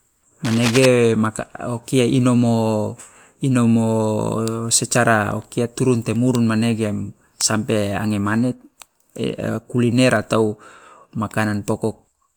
manege maka o kia inomo inomo o secara turun temurun manege sampe ange mane kuliner atau makanan pokok